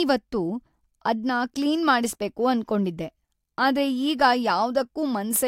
ನಾನಿವತ್ತು ಅದ್ನ ಕ್ಲೀನ್‌ ಮಾಡಿಸ್ಬೇಕು ಅನ್ಕೊಂಡಿದ್ದೆ, ಆದ್ರೆ ಈಗ ಯಾವ್ದುಕ್ಕೂ ಮನ್ಸೇ